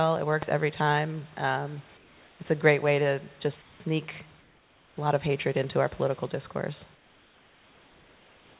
well. It works every time. Um, it's a great way to just sneak a lot of hatred into our political discourse.